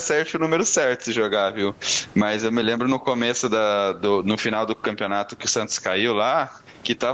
acerte o número certo se jogar, viu? Mas eu me lembro no começo da, do, no final do campeonato que o Santos caiu lá, que tava